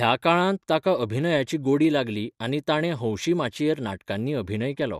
ह्या काळांत, ताका अभिनयाची गोडी लागली आनी ताणें हौशी माचयेर नाटकांनी अभिनय केलो.